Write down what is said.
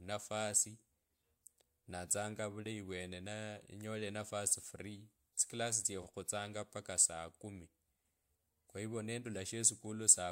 nafasi natsanga vulayi vyene nengola enafasi free tsikilasi tsyefu, khutsitsanga baka saa kumi kwahivyo nerula sherukulu saa